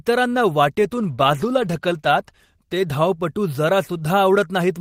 इतरांना वाटेतून बाजूला ढकलतात ते धावपटू जरासुद्धा आवडत नाहीत